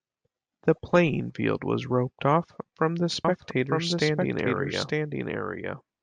The playing field was roped off from the spectators' standing area.